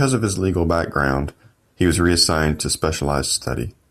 of his legal background he was reassigned to specialized study.